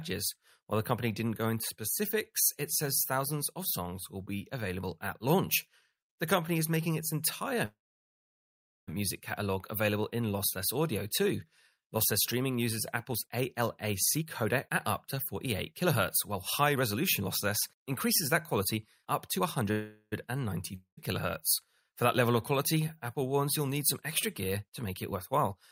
badges. While the company didn't go into specifics, it says thousands of songs will be available at launch. The company is making its entire music catalog available in lossless audio too. Lossless streaming uses Apple's ALAC codec at up to 48 kHz, while high resolution lossless increases that quality up to 192 kHz. For that level of quality, Apple warns you'll need some extra gear to make it worthwhile,